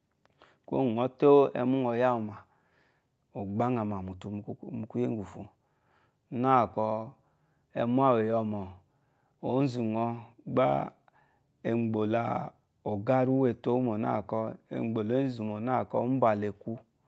Kwúyè úŋgwù ŋɔ́ tó ɛmwú ŋɔ yá wu mà, ò gbá ŋa mà mùtu mu kwúyè úŋgwùfo. Mâ kɔɔ, ɛmwú àwù è yi ɔmɔ̀, oónzù ŋɔ gbá è mgbò la ògârúwú úwù ete wú mò nâ kɔ e mbgò la énzù mò nâ kɔ úmbà àlekwu,